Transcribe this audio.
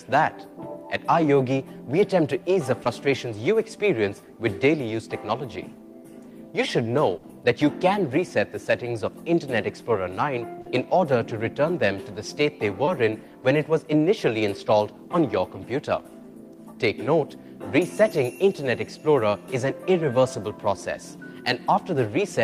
that. At iYogi, we attempt to ease the frustrations you experience with daily use technology. You should know that you can reset the settings of Internet Explorer 9 in order to return them to the state they were in when it was initially installed on your computer. Take note, resetting Internet Explorer is an irreversible process, and after the reset,